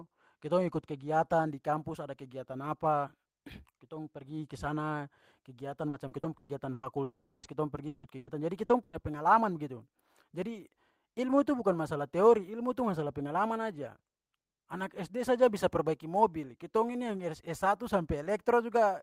kitong ikut kegiatan di kampus ada kegiatan apa kitong pergi ke sana kegiatan macam kitong kegiatan fakultas, kitong pergi ikut kegiatan. Jadi kitong punya pengalaman begitu. Jadi, ilmu tu bukan masalah teori, ilmu tu masalah pengalaman aja. Anak SD saja bisa perbaiki mobil, kitong ini yang s satu sampai elektro juga